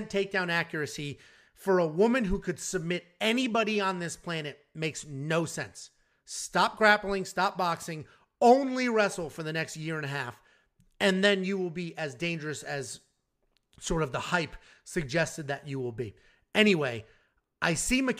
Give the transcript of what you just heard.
takedown accuracy for a woman who could submit anybody on this planet makes no sense. Stop grappling, stop boxing, only wrestle for the next year and a half, and then you will be as dangerous as sort of the hype suggested that you will be. Anyway, I see